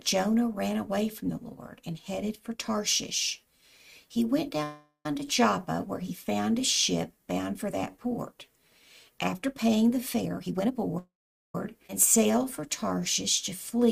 Jonah ran away from the Lord and headed for Tarshish. He went down to Joppa, where he found a ship bound for that port. After paying the fare, he went aboard and sailed for Tarshish to flee